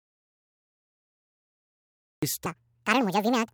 दिसता कारण म्हज्या विम्यांत